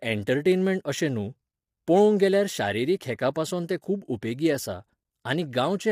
entertainment अशें न्हूं, पोळोवंक गेल्यार शारिरीक हेकापासोन तें खूब उपेगी आसा, आनी गांवचें